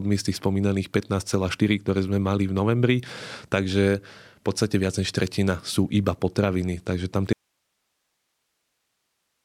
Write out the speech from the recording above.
bodmi z tých spomínaných 15,4, ktoré sme mali v novembri. Takže v podstate viac než tretina sú iba potraviny. Takže tam tie